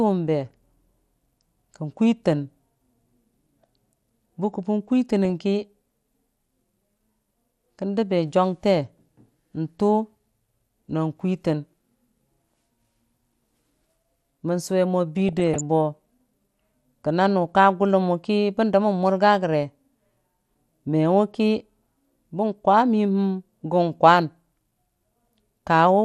nyueʊmbe kon kwitən bʊkko bən kwitənən ki kə ndəm be jeuke n'tu nan kwitən mon suwemo dinde bo kənanu ka gʊlən we ki bəndəmən murga rəge me weki bən kwamiim him kən kwun kawu